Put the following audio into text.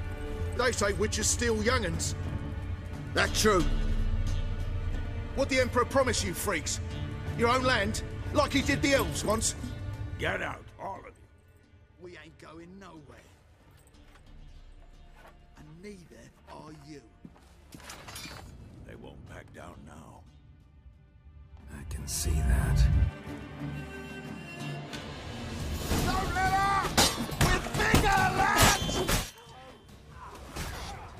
They say witches steal young'uns. That true. What the Emperor promised you, freaks? Your own land, like he did the elves once? Get out, all of you. We ain't going nowhere. And neither are you. They won't back down now. I can see that.